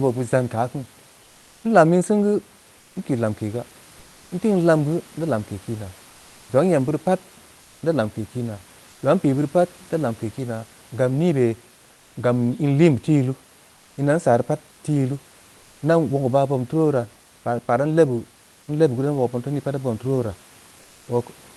oo beud zan keu aah kiin, n lam in seh nkii lamke gaa, nteu in lam guu, nda lamke kiinaa, zong aah nyem beurii geu pat, nda lamke kiinaa, zong aah npii beuri pat ndaa lamke kiinaa. nii bei? Gam in liin teu yiluu, inaa nsaa rii pat, teu yiluu, nda wogu baa bobn tu tuu wora. paa pa nda lebu geu, nlebeu geu ndaun wogu nii pat bobn tuu ruu woraoo ko.